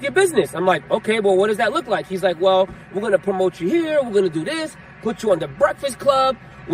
your business. I'm like, okay, well, what does that look like? He's like, well, we're going to promote you here. We're going to do this, put you on the breakfast club,